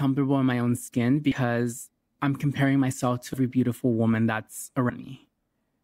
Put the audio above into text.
uncomfortable in my own skin because I'm comparing myself to every beautiful woman that's around me.